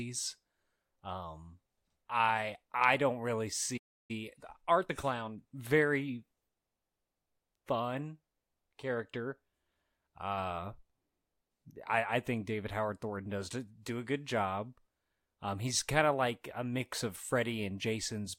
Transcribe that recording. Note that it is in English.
Um, I I don't really see Art the Clown very fun character. Uh, I I think David Howard Thornton does do a good job. Um, he's kind of like a mix of Freddy and Jason's